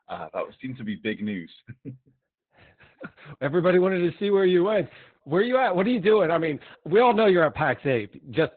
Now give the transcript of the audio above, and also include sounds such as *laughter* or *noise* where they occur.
uh, that seemed to be big news. *laughs* Everybody wanted to see where you went. Where you at? What are you doing? I mean, we all know you're at PAX 8. Just